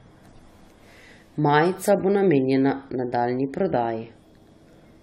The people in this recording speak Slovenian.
Majica bo namenjena nadaljnji prodaji.